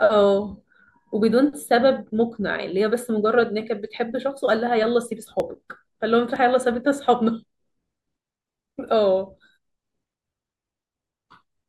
اه وبدون سبب مقنع اللي هي بس مجرد إن هي كانت بتحب شخص وقال لها يلا سيبي صحابك فاللي هو يلا سابت صحابنا اه